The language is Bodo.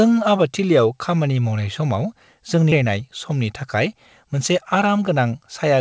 जों आबादथिलियाव खामानि मावनाय समाव जोंनि जिरायनाय समनि थाखाय मोनसे आराम आरो